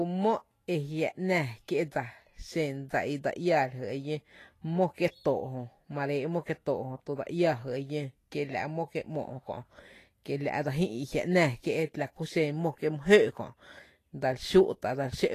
mó ejiä’ ‘nⱥⱥ kié’ dsa, xen dsa i dse iⱥⱥ la jy e llǿǿ mó kié’ too’ jö, mare éé’ mó kié’ too jö dse iää jy e llǿǿ, kiela’ mó kiee’ ‘moo’ jö kö’ kiela’ dse jï’ i jia’ ‘náá kié’ la kú xen mó kié’ mý jǿǿ’ kö’ dsal xúú’ tá’ dse xǿ’